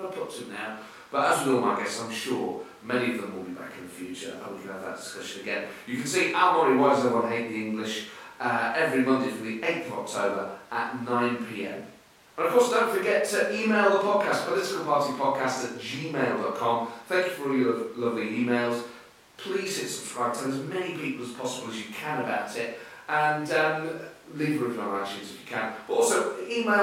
have put to him now. But as with all my guests, I'm sure many of them will be back in the future and we can have that discussion again. You can see Al Murray, Why Does Everyone Hate the English, uh, every Monday from the 8th of October at 9 pm. And of course, don't forget to email the podcast, politicalpartypodcast at gmail.com. Thank you for all your lo- lovely emails. Please hit subscribe. Tell as many people as possible as you can about it. And um, leave a review on iTunes if you can. But also email